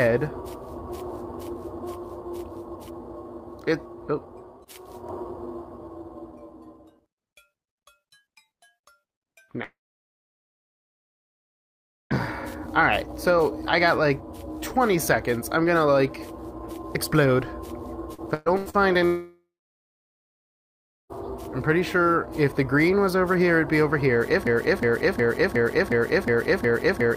red... It... Oh. No. Alright, so I got like 20 seconds. I'm gonna like explode. If I don't find any I'm pretty sure if the green was over here, it'd be over here. If